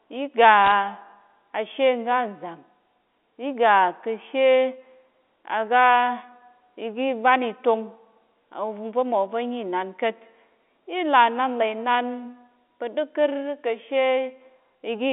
í ga ashe ngga nzam, í ga ka̱ she aga iga ivan itong ovəngva̱ ma ova̱ nyi inan ka̱t, í là nnap nlà inan pá ɗəkər ka̱ she iga